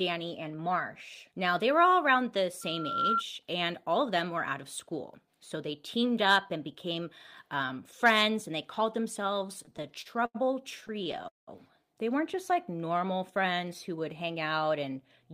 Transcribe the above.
Danny and Marsh. Now, they were all around the same age, and all of them were out of school. So they teamed up and became um, friends, and they called themselves the Trouble Trio. They weren't just like normal friends who would hang out and